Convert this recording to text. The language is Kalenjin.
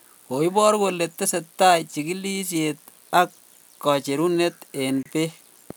Koibor kole tesetai chigilisiet ag kocherunet en peg